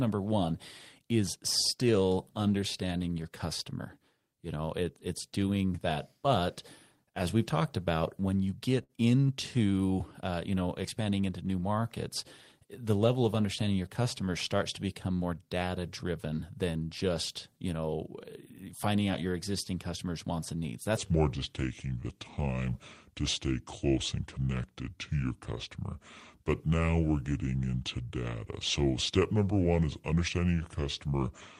number one is still understanding your customer. You know, it, it's doing that, but as we've talked about, when you get into uh, you know expanding into new markets the level of understanding your customers starts to become more data driven than just you know finding out your existing customers wants and needs that's more just taking the time to stay close and connected to your customer but now we're getting into data so step number one is understanding your customer